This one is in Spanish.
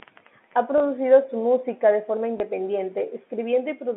Ha producido su música de forma independiente, escribiendo y